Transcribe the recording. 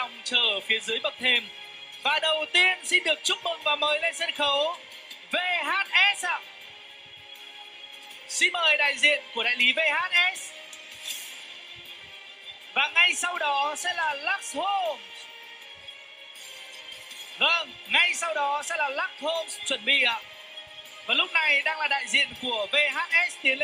lòng chờ phía dưới bậc thềm và đầu tiên xin được chúc mừng và mời lên sân khấu VHS ạ. Xin mời đại diện của đại lý VHS. Và ngay sau đó sẽ là Lux Homes. Vâng, ngay sau đó sẽ là Lux Homes chuẩn bị ạ. Và lúc này đang là đại diện của VHS tiến